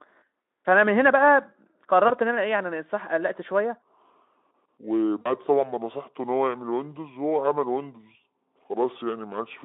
فانا من هنا بقى قررت ان انا ايه يعني انا صح قلقت شويه وبعد طبعا ما نصحته ان هو يعمل ويندوز هو عمل ويندوز خلاص يعني ما عادش في